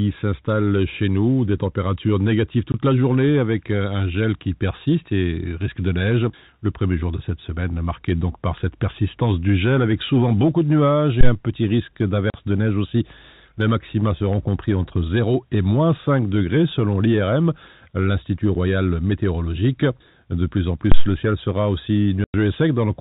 s'installe chez nous, des températures négatives toute la journée avec euh, un gel qui persiste et risque de neige. Le premier jour de cette semaine marqué donc par cette persistance du gel avec souvent beaucoup de nuages et un petit risque d'averse de neige aussi. Les maxima seront compris entre 0 et moins 5 degrés selon l'IRM, l'Institut Royal Météorologique. De plus en plus, le ciel sera aussi nuageux et sec dans le